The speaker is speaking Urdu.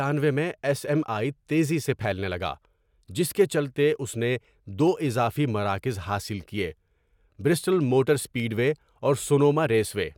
چھیانوے میں ایس ایم آئی تیزی سے پھیلنے لگا، جس کے چلتے اس نے دو اضافی مراکز حاصل کئے برسٹل موٹر سپیڈ وے اور سونوما ریس وے.